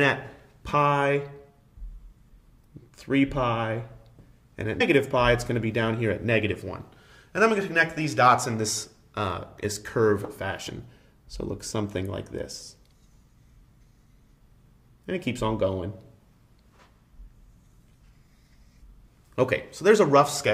at pi, 3 pi, and at negative pi, it's going to be down here at negative 1. And then I'm going to connect these dots in this, uh, in this curve fashion. So it looks something like this. And it keeps on going. Okay, so there's a rough sketch